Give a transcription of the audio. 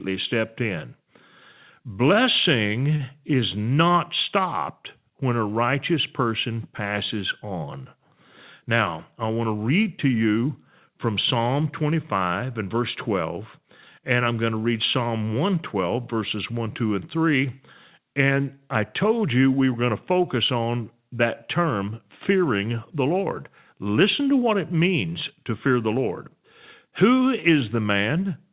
stepped in. Blessing is not stopped when a righteous person passes on. Now, I want to read to you from Psalm 25 and verse 12, and I'm going to read Psalm 112, verses 1, 2, and 3. And I told you we were going to focus on that term, fearing the Lord. Listen to what it means to fear the Lord. Who is the man